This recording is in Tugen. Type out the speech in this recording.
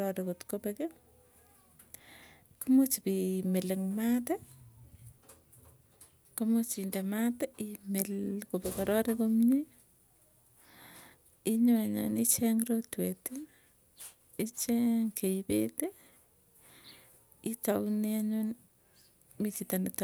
kororik kotkopeki, komuuch ipimil eng maati, komuuch inde maati imel kopek kororik komie. Inyoo anyun icheng rotweti icheng keipet itaunen mi chito